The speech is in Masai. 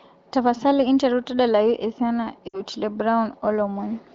tapasali interu tedalayu esiana otile brown o lomon